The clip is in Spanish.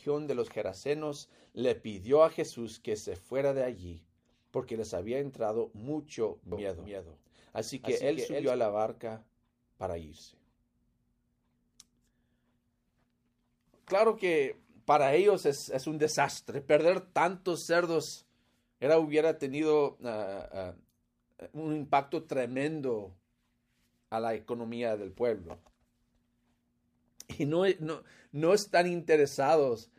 región de los Gerasenos le pidió a Jesús que se fuera de allí, porque les había entrado mucho miedo. Así que él subió a la barca para irse. Claro que para ellos es, es un desastre perder tantos cerdos era, hubiera tenido ah, ah, un impacto tremendo a la economía del pueblo. Y no, no, no están interesados